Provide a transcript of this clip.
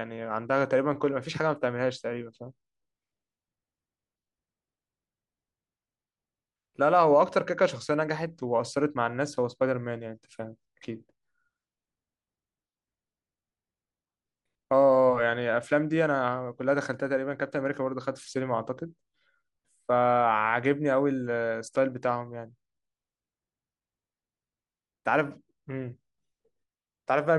يعني عندها تقريبا كل ما فيش حاجة ما بتعملهاش تقريبا فاهم لا لا هو اكتر كيكة شخصية نجحت واثرت مع الناس هو سبايدر مان يعني انت فاهم اكيد اه يعني الافلام دي انا كلها دخلتها تقريبا كابتن امريكا برضو دخلت في السينما اعتقد فعجبني قوي الستايل بتاعهم يعني انت عارف تعرف بقى